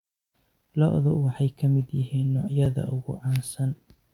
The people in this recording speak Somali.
Lo'du waxay ka mid yihiin noocyada ugu caansan.